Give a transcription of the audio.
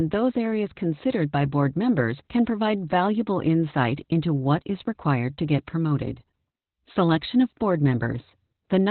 and those areas considered by board members can provide valuable insight into what is required to get promoted. Selection of board members. The